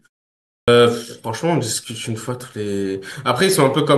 Euh, franchement, on discute une fois tous les... Après, ils sont un peu comme